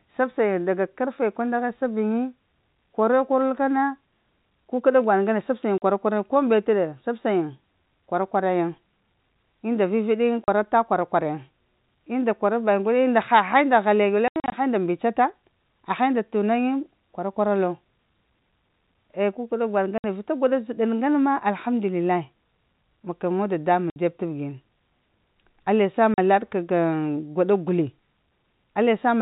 Sabsəyiŋi da ga karfe kwandagh sab yiŋi korəl-kwaral kana kukəɗa gwaɗ ŋgane sabsayin kwara-kwara yiŋ ko mbete ɗe, sabsa yiŋ kwara-kwara yiŋ ko mbete ɗe, sabsa yiŋ kwara-kwara yiŋ unda viɗ-viɗ yiŋ kwaata kwara-kwara yiŋ, unda kwara baya unda ghaɗ haha unda halaya guleŋe ha unda mbica ta? Gha unda tuna yiŋ kwara-kwaral aya kukəɗa gwaɗ ŋgane vita unda zəɗaɗ ŋgana ma alhamdulillahi ma kəla mbab dadamuŋ dzeb tabgini, allah yasa ma laɗ k'gwaɗa guli, allah yasa ma